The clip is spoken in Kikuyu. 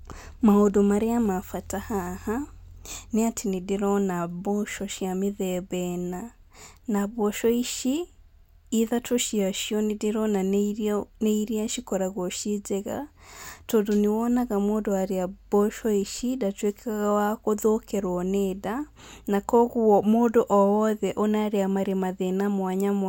Maũndũ marĩa ma bata haha nĩ atĩ nĩ ndĩrona mboco cia mĩthemba ĩna na mboco ici ithatũ cia cio nĩ ndĩrona nĩ iria cikoragwo ciĩ njega tondũ nĩ wonaga mũndũ arĩa mboco ici ndatuĩkaga wa gũthũkĩrwo nĩ nda na kwoguo mũndũ o wothe ona arĩa marĩ mathĩna mwanya